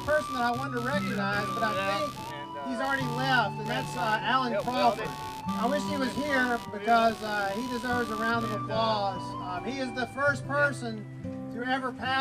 person that I wanted to recognize, but I think uh, he's already left, and that's uh, Alan Crawford. I wish he was here because uh, he deserves a round of uh, applause. Um, he is the first person to ever paddle